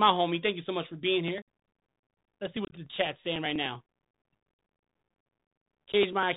My homie, thank you so much for being here. Let's see what the chat's saying right now. Cage My